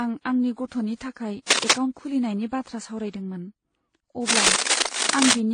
आं आंनि गथ'नि थाखाय एकाउन्ट खुलिनायनि बाथ्रा सावरायदोंमोन, अब्ला आं बिनि